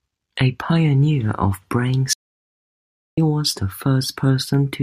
A pioneer of brain was the first person to